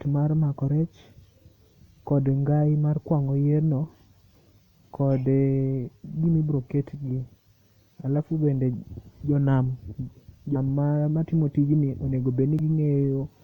mar mako rech kod ngai mar kwang'o yieno, kod gima ibro ketgie. Alafu bende jonam, jonam matimo tijni onego bed ni ging'eyo